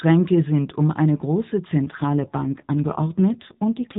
Schränke sind um eine große zentrale Bank angeordnet und die